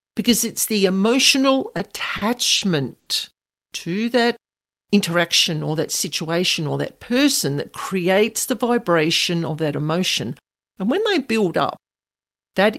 because it's the emotional attachment to that interaction or that situation or that person that creates the vibration of that emotion. And when they build up, that